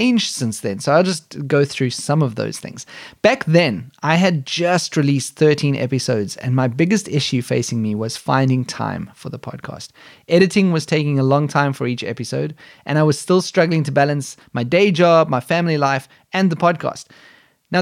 changed since then. So I'll just go through some of those things. Back then, I had just released 13 episodes, and my biggest issue facing me was finding time for the podcast. Editing was taking a long time for each episode, and I was still struggling to balance my day job, my family life, and the podcast. Now,